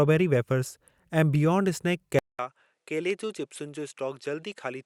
strawberry wafers ऐं beyond snack Kerala केले जूं चिपसुनि जो स्टोक जल्द ई खाली